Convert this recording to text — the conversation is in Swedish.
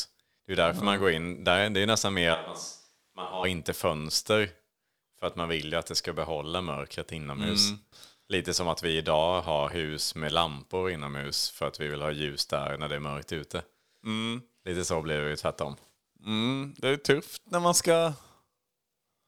Det är därför mm. man går in. Där, det är nästan mer att man, man har inte fönster för att man vill ju att det ska behålla mörkret inomhus. Mm. Lite som att vi idag har hus med lampor inomhus för att vi vill ha ljus där när det är mörkt ute. Mm. Lite så blir det ju tvärtom. Mm, det är tufft när man ska